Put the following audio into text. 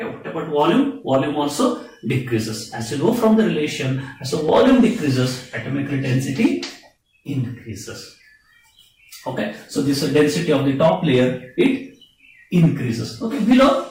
okay what about volume volume also decreases as you know from the relation as the volume decreases atomic density increases okay so this density of the top layer it increases okay below